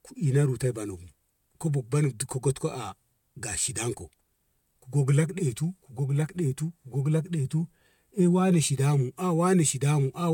ku ina rutai bono bu ko bok bonu gutka a ga shidan ko ku gaklan ɗetu ku gaklan ɗetu ku gaklan ɗetu eh wane shida mu ah wane shida mu ah